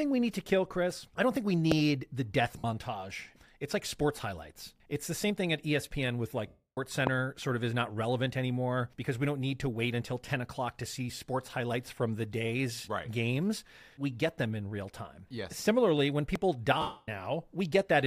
thing we need to kill, Chris, I don't think we need the death montage. It's like sports highlights. It's the same thing at ESPN with like Sports Center sort of is not relevant anymore because we don't need to wait until 10 o'clock to see sports highlights from the day's right. games. We get them in real time. Yes. Similarly, when people die now, we get that